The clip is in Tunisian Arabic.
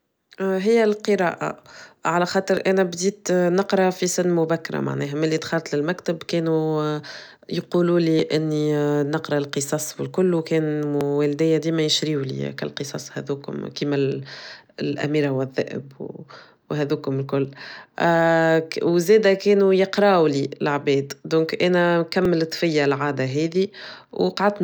هي القراءة على خاطر أنا بدأت نقرأ في سن مبكرة معناها من اللي دخلت للمكتب كانوا يقولوا لي أني نقرأ القصص والكل كان مو والدايا ديما يشريوا ليا هكا القصص هذوكم كما الأميرة والذئب وهذوكم الكل وزادة كانوا يقرأو لي العبيد دونك أنا كملت فيا العادة هذي وقعت